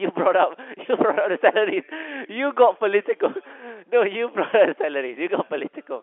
you brought up you brought up the salaries you got political no you brought up the salaries you got political